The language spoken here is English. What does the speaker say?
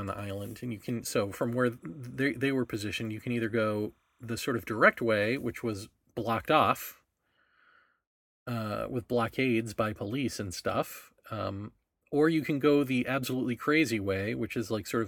the island. And you can, so from where they, they were positioned, you can either go the sort of direct way, which was blocked off uh, with blockades by police and stuff. Um, or you can go the absolutely crazy way, which is like sort of